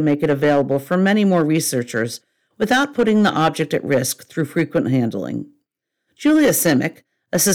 make it available for many more researchers without putting the object at risk through frequent handling. Julia Simic,